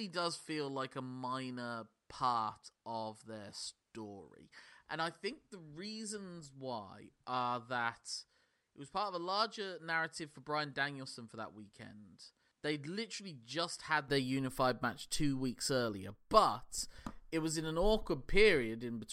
does feel like a minor part of their story. And I think the reasons why are that it was part of a larger narrative for Brian Danielson for that weekend. They'd literally just had their unified match two weeks earlier, but it was in an awkward period in